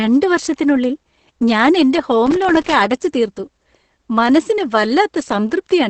രണ്ട് വർഷത്തിനുള്ളിൽ ഞാൻ എൻ്റെ ഹോം ലോണൊക്കെ അടച്ചുതീർത്തു. മനസ്സിന് വല്ലാത്ത സംതൃപ്തി